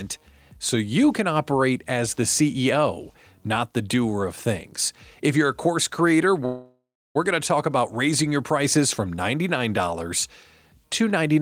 so you can operate as the CEO not the doer of things. If you're a course creator, we're going to talk about raising your prices from $99 to